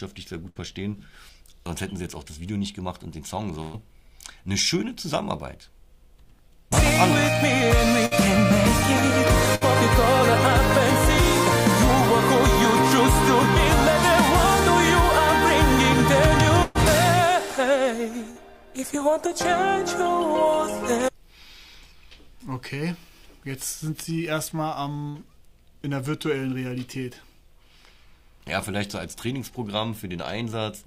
freundschaftlich sehr gut verstehen. Sonst hätten sie jetzt auch das Video nicht gemacht und den Song so. Eine schöne Zusammenarbeit. Okay, jetzt sind sie erstmal am, in der virtuellen Realität. Ja, vielleicht so als Trainingsprogramm für den Einsatz